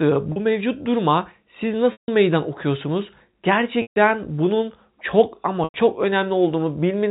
bu mevcut duruma siz nasıl meydan okuyorsunuz? Gerçekten bunun çok ama çok önemli olduğunu bilmenizi